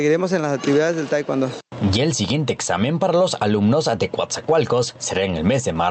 seguiremos en las actividades del taekwondo. Y el siguiente examen para los alumnos de Coatzacoalcos será en el mes de